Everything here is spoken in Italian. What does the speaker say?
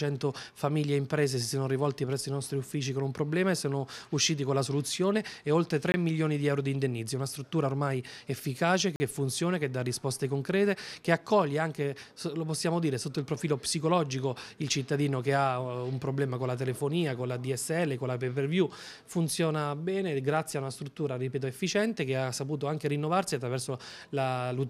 famiglie e imprese si sono rivolti presso i nostri uffici con un problema e sono usciti con la soluzione e oltre 3 milioni di euro di indennizio, una struttura ormai efficace che funziona, che dà risposte concrete, che accoglie anche, lo possiamo dire, sotto il profilo psicologico il cittadino che ha eh, un problema con la telefonia, con la DSL, con la pay per view, funziona bene grazie a una struttura, ripeto, efficiente efficiente che ha saputo anche rinnovarsi attraverso